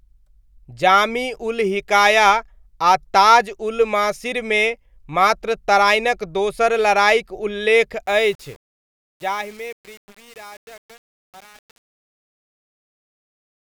जामी उल हिकाया आ ताज उल मासीरमे मात्र तराइनक दोसर लड़ाइक उल्लेख अछि जाहिमे पृथ्वीराजक पराजय भेल छल।